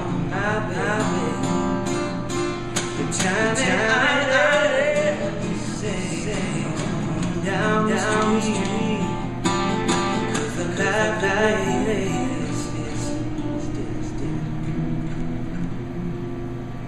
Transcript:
on my bed The tiny island sang on down the street Cause the life that is is dead